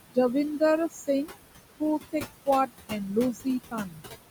Davinder Singh Khoo Teck Puat and Lucy Tan